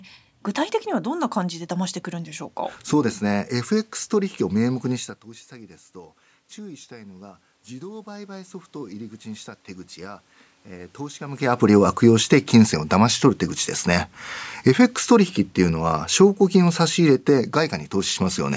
具体的にはどんな感じで騙してくるんでしょうかそうですね。FX 取引を名目にした投資詐欺ですと、注意したいのが自動売買ソフトを入り口にした手口や、えー、投資家向けアプリを悪用して金銭を騙し取る手口ですね。FX 取引っていうのは証拠金を差し入れて外貨に投資しますよ